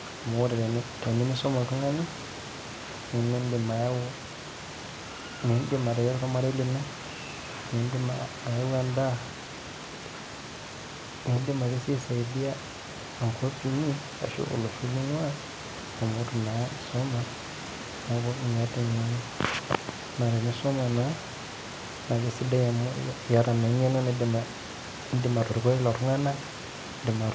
amu ore tenimisuma oltung'ani nimidim atareto ormarei lino midim ayau endaa midiam aisaidia enkopinyi ashu olosho linguaaamu eitu naa esuma neeku miata eng'eno amu tenkisuma naa neeku eyata eng'eno edim atorokoi lelo tung'ana edim